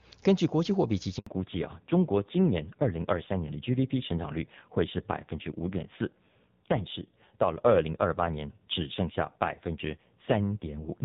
根据国际货币基金估计啊，中国今年二零二三年的 GDP 成长率会是百分之五点四，但是到了二零二八年只剩下百分之三点五，